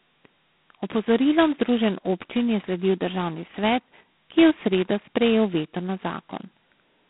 Opozorilom združenj občin je sledil državni svet, ki je v sredo sprejel veto na zakon.